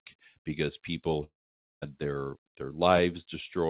because people had their their lives destroyed,